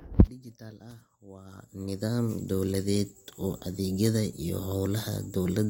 digital ah waa nidaam dowladeed oo adeegyada iyo howlaha dowladda